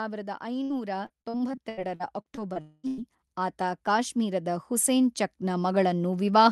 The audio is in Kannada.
ಸಾವಿರದ ಐನೂರ ತೊಂಬತ್ತೆರಡರ ಅಕ್ಟೋಬರ್‌ನಲ್ಲಿ ಆತ ಕಾಶ್ಮೀರದ ಹುಸೇನ್ ಚಕ್‌ನ ಮಗಳನ್ನು